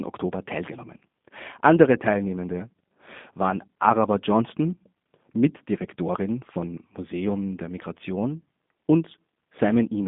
Oktober teilgenommen. Andere Teilnehmende waren Araber Johnston, Mitdirektorin von Museum der Migration, und Simon Inu,